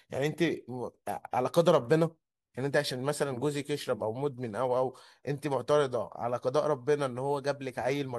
يعني انت م- على قدر ربنا يعني انت عشان مثلا جوزك يشرب او مدمن او او انت معترضة على قضاء ربنا ان هو جاب لك عيل